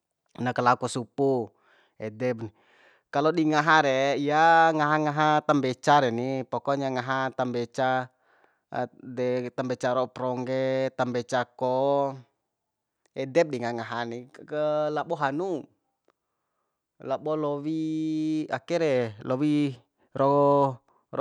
na kalao ku supu edep ni kalo dingaha re ya ngaha ngaha tambeca reni pokonya ngaha tambeca tambeca ro'o prongge tambeca ko edep di ngaha ngaha ni labo hanu labo lowi ake re lowi rau ro'o